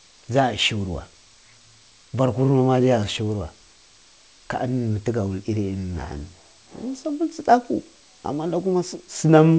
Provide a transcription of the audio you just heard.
ja suwur wey bor kir ni ma ah suwur wey ka ini ni mi ti ga wul iri inini hani yabir ji ndaku amma lakuma zi nam